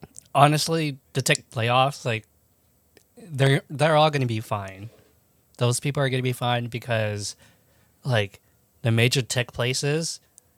honestly, the tech layoffs like they're they're all going to be fine. Those people are going to be fine because like the major tech places,